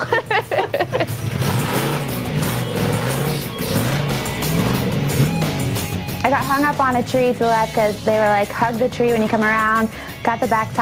I got hung up on a tree to the left because they were like, hug the tree when you come around. Got the back